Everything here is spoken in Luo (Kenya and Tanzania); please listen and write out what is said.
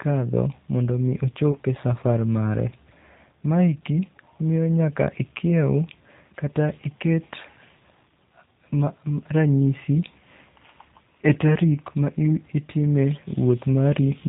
ikadho mondo mi ochope safar mare. Maeki miyo nyaka ikiew kata iket ranyisi e tarik ma itime wuoth mari